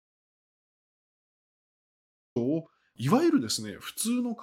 障を、いわゆるですね、普通の